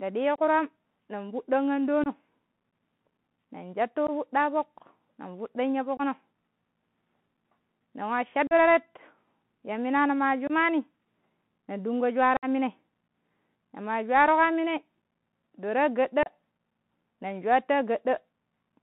nda ɗiikuru am ne fuɗɗon anɗoono̱ nen shattu wuɗa fok nen fo̱ɗɗo̱n yatoƙno̱. Nen wa shadu reret yaminanu jumani na ɗungƙo chwaaro̱ yammimai. Ne maa chwaaruo̱o yamminai nda rwaa ga̱ɗɗa̱ nen shwaattu ya ga̱ɗɗa̱i